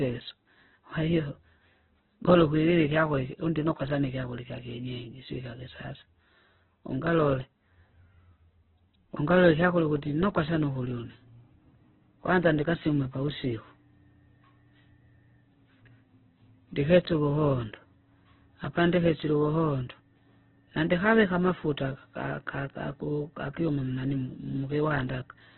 nindesu, kwahiyo, bora ukwilila ikyakura iki undinoka sana ikyakura ikyakyenyeji sio ikyakisasa, ungalole. Ungalole ikyakura ukuti nuka sana ukurya une, kwanza ndikasimwe pavusiku, ndikesya uvuhondo, apandikesire uvuhondo, nandikavika amafua ka- ka- ka- ku- kakiuma munanii mu- mukiwanda aka,